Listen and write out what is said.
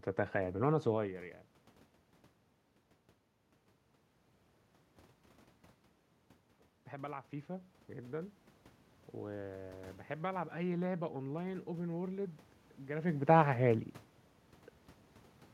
تتخيل من وانا صغير يعني بحب العب فيفا جدا وبحب العب اي لعبة اونلاين اوبن وورلد الجرافيك بتاعها عالي